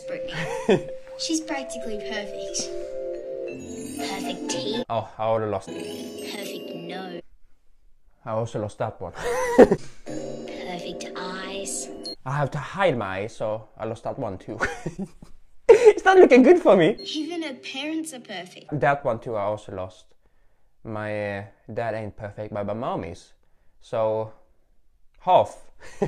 Brittany. She's practically perfect. Perfect teeth. Oh, I would have lost. Perfect nose. I also lost that one. perfect eyes. I have to hide my eyes, so I lost that one too. it's not looking good for me. Even her parents are perfect. That one too, I also lost. My uh, dad ain't perfect, but my mom is. So, half.